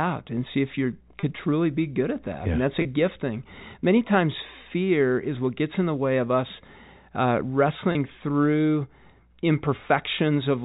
out and see if you could truly be good at that? Yeah. And that's a gift thing. Many times, fear is what gets in the way of us uh, wrestling through imperfections of